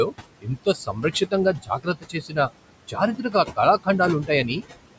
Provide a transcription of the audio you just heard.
ఇంత సంరక్షితంగా జాగ్రత్త చేసిన చారిత్రక కళాఖండాలు ఉంటాయని